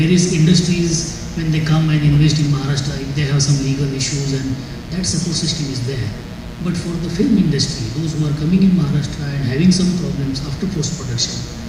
various industries when they come and invest in Maharashtra, if they have some legal issues and that support system is there. But for the film industry, those who are coming in Maharashtra and having some problems after post-production,